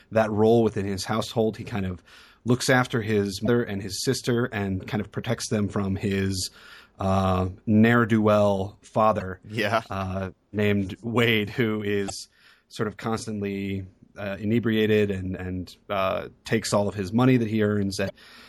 that role within his household. He kind of looks after his mother and his sister and kind of protects them from his uh, ne'er do well father, yeah, uh, named Wade, who is sort of constantly uh, inebriated and and uh, takes all of his money that he earns and